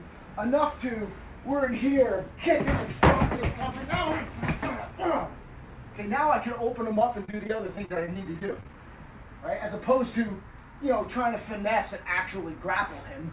enough to we're in here kicking and stomping Now, okay, now I can open them up and do the other things that I need to do, right? As opposed to, you know, trying to finesse and actually grapple him.